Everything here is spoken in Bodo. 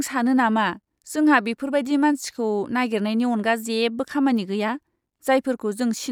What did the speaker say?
सानो नामा जोंहा बेफोरबायदि मानसिखौ नागिरनायनि अनगा जेबो खामानि गैया, जायफोरखौ जों